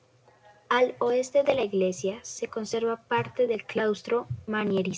Al oeste de la iglesia, se conserva parte del claustro manierista.